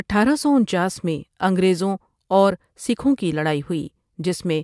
اٹھارہ سو انچاس میں انگریزوں اور سکھوں کی لرائی ہوئی جس میں